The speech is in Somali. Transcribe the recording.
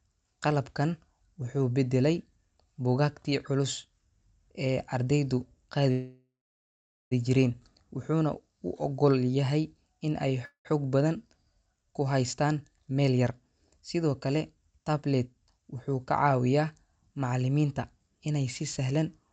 Qalabkan wuxuu beddelay buugaagtii culus ee ardaydu qaadi jireen, wuxuuna u oggol yahay in ay xog badan ku haystaan meel yar. Sidoo kale, tablet wuxuu ka caawiyaa macallimiinta inay si sahlan